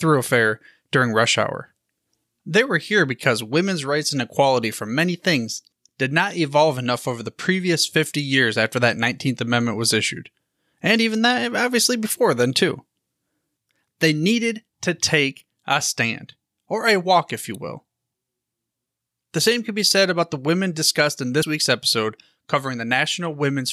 thoroughfare during rush hour. They were here because women's rights and equality for many things did not evolve enough over the previous 50 years after that 19th Amendment was issued. And even that, obviously, before then, too. They needed to take I stand, or a walk, if you will. The same can be said about the women discussed in this week's episode covering the National Women's